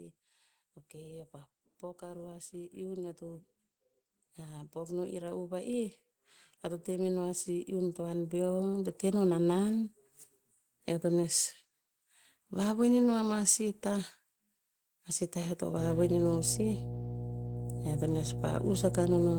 Ok, eo pa pok aru asih iun eoto, pok no ira'u va'ih, eoto temeno asi iun toan peo to tenon hanan, eoto nes nes vavoen ino ama si tah, si tah eo to vavoen ino sih, eoto va'us akah non a